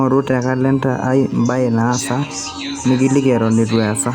ngoru te kalenda aai mbae naasa nikiliki eton eitu easa